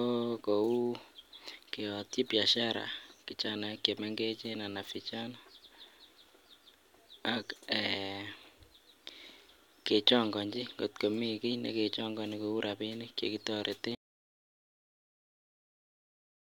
kou keyotyi biashara kijanaek chemeng'echen anan vijana ak eeh ng'ot komii kii kou rabinik chekichong'onjin chekitoreten